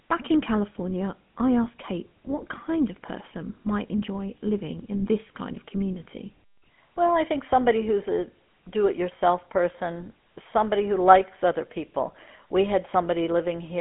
Back in California, I asked Kate what kind of person might enjoy living in this kind of community. Well, I think somebody who's a do it yourself person, somebody who likes other people. We had somebody living